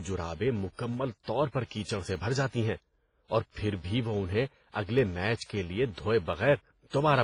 جرابیں مکمل طور پر کیچڑ سے بھر جاتی ہیں اور پھر بھی وہ انہیں اگلے میچ کے لیے دھوئے بغیر دوبارہ